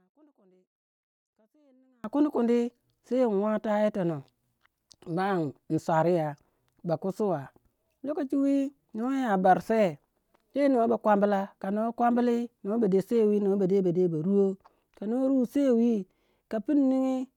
kundi kundi ka sei mi ninga kundi kundi sei in wata yitonoh, ba in swarya ba kusuwa lokachi wi noh ya bar sei, sei noh ba kwamla ka noh kwambli noh ba de sei wi noh ba de ba ruwo, ka noh rui sei wi ka pun ningi